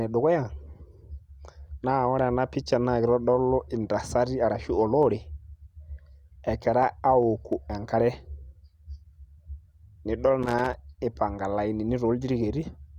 dukuya naa ore ena pisha naa kitodolu intasati ashu olorere, egira aaoku enkare, nidol naa ipanka ilainini tooljiitii,